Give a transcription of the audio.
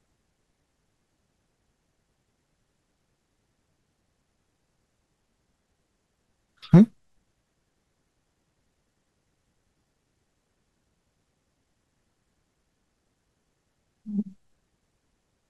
¿Mm?